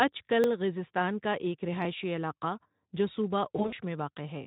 عچ کل غیزستان کا ایک رہائشی علاقہ جو صوبہ اوش میں واقع ہے۔